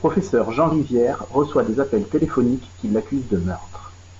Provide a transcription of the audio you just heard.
professeur Jean Rivière reçoit des appels téléphoniques qui l'accusent de meurtre.